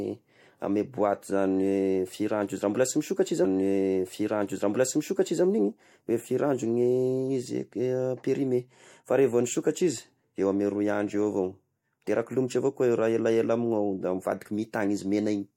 amy boaty zagny hoe firy andro izy, raha mbola sy nisokatry izy amin'igny, hoe firy andro ny izy perime, fa revo misokatry izy de eo amy roa andro eo avao, miteraky lomotry avao ko io raha elaela amy ao da mivadika minty any izy megna igny.